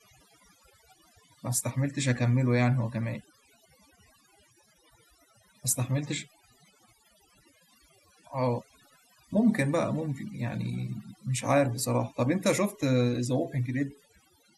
ما استحملتش أكمله يعني هو كمان ما استحملتش اه ممكن بقى ممكن يعني مش عارف بصراحة طب أنت شفت ذا ووكينج ديد؟